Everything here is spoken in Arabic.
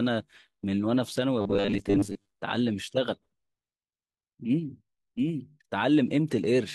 انا من وانا في ثانوي ابويا قال لي تنزل تعلم اشتغل امم امم تعلم قيمة القرش